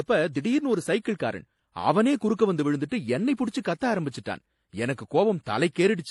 திடீர்னு ஒரு சைக்கிள்காரன் அவனே குறுக்க வந்து விழுந்துட்டு என்னை புடிச்சு கத்த ஆரம்பிச்சுட்டான், எனக்கு கோவம் தலைக்கேறிடுச்சு